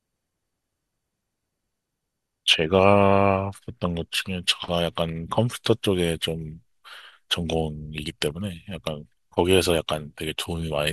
제가 했던 것 중에 제가 약간 컴퓨터 쪽에 좀 전공이기 때문에 약간 거기에서 약간 되게 도움이 많이